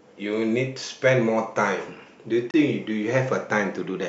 you need spend more time do you think do you have the time to do